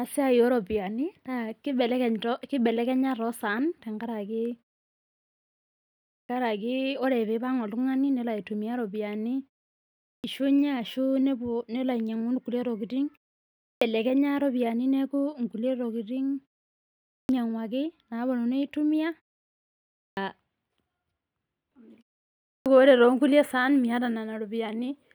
enasiai oo iropiyiani kibelekenya too isaan neisunye amu nibelekenya iropiyiani ore inkilie tokitin naa keeku ore too inkulie saan